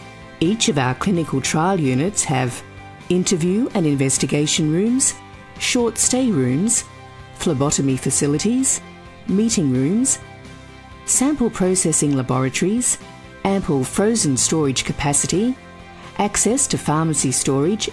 Each of our clinical trial units have interview and investigation rooms, short stay rooms, phlebotomy facilities, meeting rooms, sample processing laboratories, ample frozen storage capacity, access to pharmacy storage